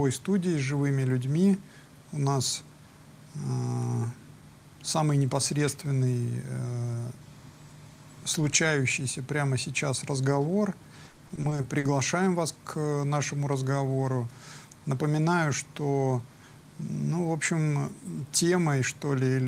студии с живыми людьми, у нас э, самый непосредственный э, случающийся прямо сейчас разговор. Мы приглашаем вас к нашему разговору. Напоминаю, что, ну, в общем, темой, что ли, или